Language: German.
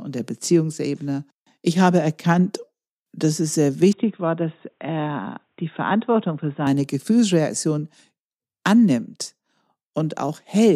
und der Beziehungsebene. Ich habe erkannt, dass es sehr wichtig war, dass er die Verantwortung für seine Gefühlsreaktion annimmt und auch hält.